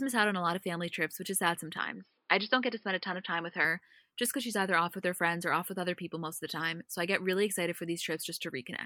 miss out on a lot of family trips, which is sad sometimes. I just don't get to spend a ton of time with her just because she's either off with her friends or off with other people most of the time. So I get really excited for these trips just to reconnect.